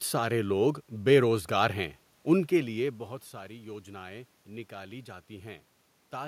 سارے لوگ بے روزگار ہیں ان کے لیے بہت ساری یوجنائیں نکالی جاتی ہیں تا